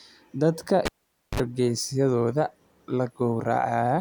Dadka wargaysyadooda la gowraco.